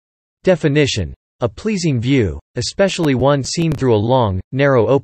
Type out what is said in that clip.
Definition a pleasing view, especially one seen through a long, narrow